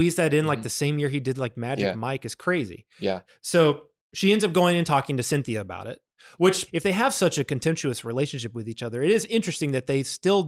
that in mm-hmm. like the same year he did like Magic yeah. Mike is crazy. Yeah. So she ends up going and talking to Cynthia about it. Which, if they have such a contemptuous relationship with each other, it is interesting that they still